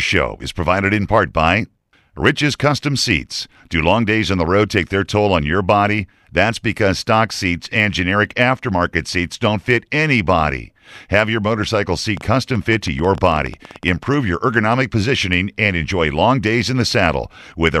Show is provided in part by Rich's Custom Seats. Do long days on the road take their toll on your body? That's because stock seats and generic aftermarket seats don't fit anybody. Have your motorcycle seat custom fit to your body. Improve your ergonomic positioning and enjoy long days in the saddle with a